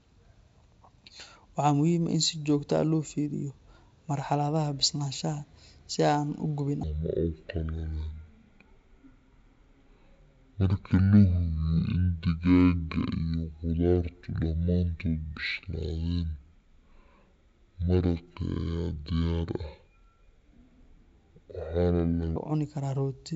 Waxa muhiim ah in aan si joogto ah loo fiiriyo marxaladaha bislaanshaha si aan uu u gubin ama u qallalin. Marka la hubiyo in digaagga iyo khudaartu dhammaantood bislaadeen, maraqii ayaa diyaar ah, waxaana lagu cuni karaa rooti,